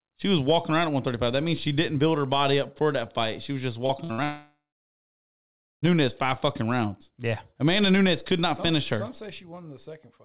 she was walking around at 135. That means she didn't build her body up for that fight. She was just walking around Nunes five fucking rounds. Yeah, Amanda Nunes could not some, finish her. Some say she won the second fight.